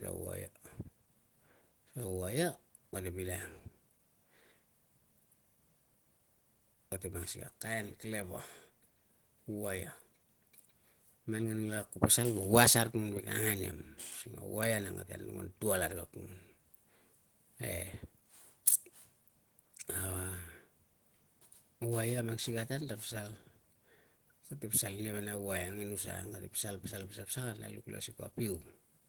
ta waia. Sikei a waia kate bilanganng kate mang sikei a kain clever waia man nganlak ku pasal ku was ap vai ka angan iam using a waia kate anutuman dual arigek tuman e waia mang sikei a tan te pasal ninia vanang a waia ang e nusa, kate pasal, pasal kanla luk le na mang sikei a piu